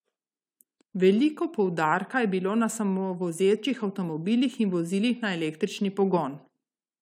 Veliko poudarka je bilo na samovozečih avtomobilih in vozilih na električni pogon.